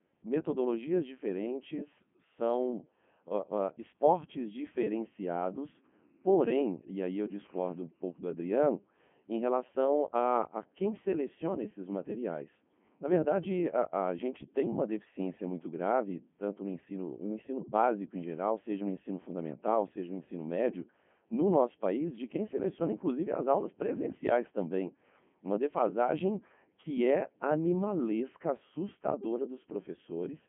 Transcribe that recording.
metodologias diferentes, são uh, uh, esportes diferenciados, porém, e aí eu discordo um pouco do Adriano, em relação a, a quem seleciona esses materiais. Na verdade, a, a, gente tem uma deficiência muito grave, tanto no ensino, no ensino básico em geral, seja no ensino fundamental, seja no ensino médio, no nosso país, de quem seleciona inclusive as aulas presenciais também. Uma defasagem que é animalesca, assustadora dos professores,